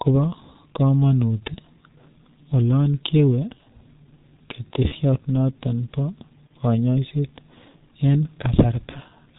kobo komonuut olon kewe keteshoot noton bo koinyoiset en kasarta